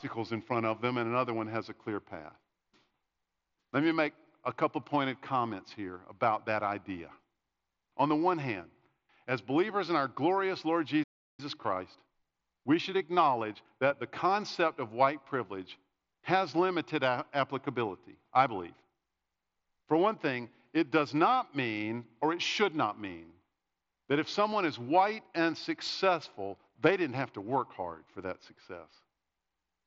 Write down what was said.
obstacles in front of them and another one has a clear path. Let me make a couple pointed comments here about that idea. On the one hand, as believers in our glorious Lord Jesus Christ, we should acknowledge that the concept of white privilege has limited applicability, I believe. For one thing, it does not mean, or it should not mean, that if someone is white and successful, they didn't have to work hard for that success.